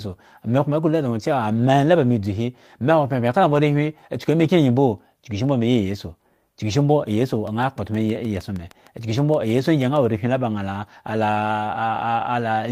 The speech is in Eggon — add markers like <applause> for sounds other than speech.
mekoma eklo lu da ŋwo da chewa me laba me dzu hi mewo lapyapyan kala moarehwin chuku emakyin angyi mbo, chukushimbo me iyii iyesu, chukushimbo iyesu aŋha kpotmo iyieson me, chukushimbo iyesu angyi ŋha wo arehwin la ba la <hesitation> la